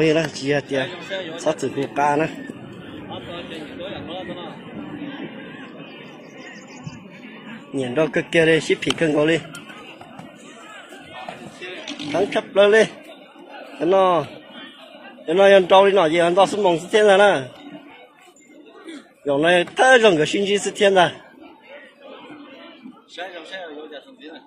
bây đó chỉ là tiền sắp từ cô ca nữa nhìn đâu cái kia đi ship thì cưng có đi thắng chấp lên đi nó nó yên trâu đi nó gì anh ta xuống mong xuống thế là nè 有了这种个星期是天呐。山上山上有点很近了。